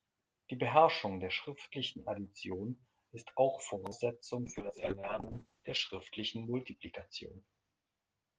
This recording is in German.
Die Beherrschung der schriftlichen Addition ist auch Voraussetzung für das Erlernen der schriftlichen Multiplikation.